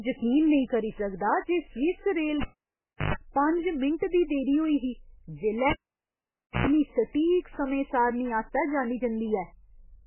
जकीन नेईं करी सकदा जे स्विस रेलगड्डी पंज मिंट दी देरी होई ही जेल्लै अपनी सटीक समें सारनी आस्तै जानी जंदी ऐ।